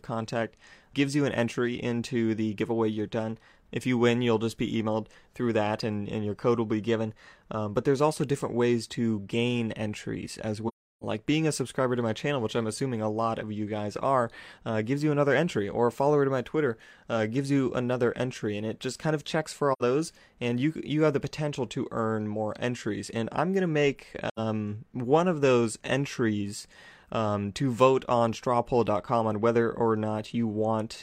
contact, gives you an entry into the giveaway you're done. If you win, you'll just be emailed through that and, and your code will be given. Um, but there's also different ways to gain entries as Like being a subscriber to my channel, which I'm assuming a lot of you guys are, uh, gives you another entry, or a follower to my Twitter uh, gives you another entry, and it just kind of checks for those. And you you have the potential to earn more entries. And I'm gonna make um, one of those entries um, to vote on strawpoll.com on whether or not you want